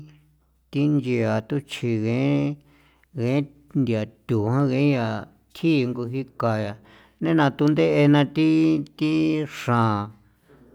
thi nchia tuchjin ngeen ngeen thia tho ngee yaa thia thjingo jii ka yaa nei na tunde'e na thi xra